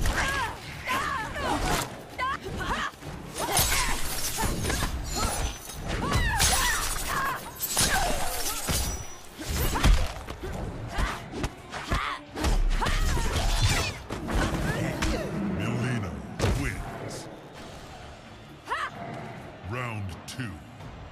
Round two.